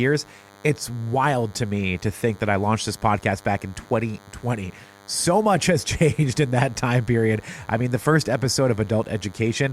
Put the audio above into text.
years. It's wild to me to think that I launched this podcast back in 2020 so much has changed in that time period. I mean, the first episode of Adult Education,